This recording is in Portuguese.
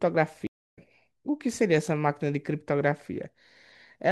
criptografia. O que seria essa máquina de criptografia?